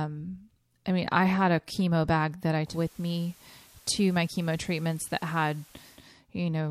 Um, I mean, I had a chemo bag that I took with me to my chemo treatments that had, you know,